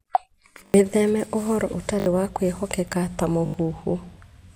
Wĩtheme ũhoro ũtarĩ wa kwĩhokeka ta mũhuhu.